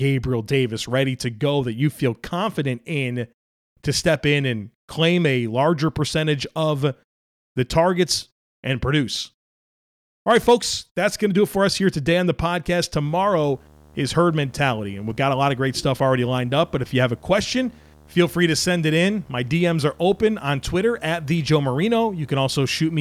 Gabriel Davis ready to go that you feel confident in to step in and claim a larger percentage of the targets and produce. All right, folks, that's going to do it for us here today on the podcast. Tomorrow is herd mentality, and we've got a lot of great stuff already lined up. But if you have a question, Feel free to send it in. My DMs are open on Twitter at the Joe Marino. You can also shoot